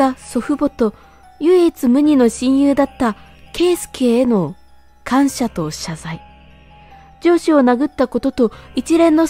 た祖父母と唯一無二の親友だった圭介への感謝と謝罪。上司を殴ったことと一連の